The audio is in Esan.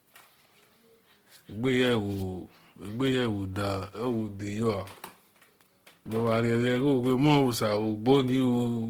wodayoa mearorae gowe mohisagani